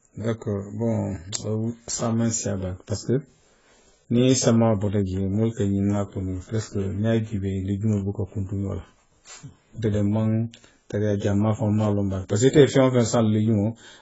Nboŋ oo saayiŋ a maŋ siiyaa baake parisiko. niŋ samaa bota jee moolu ka xiŋ naakoo peresikoo niŋ i ye a juubee leegumoolu buka kuntu ňoŋ na. Nte de nmaŋ. nte jaw maafaŋo nmaŋ a loŋ baake. Parisiko ite ye feŋ woo feŋ saŋ leegumoo,